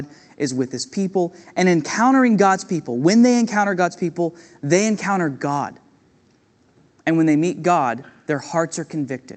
is with his people. And encountering God's people, when they encounter God's people, they encounter God. And when they meet God, their hearts are convicted.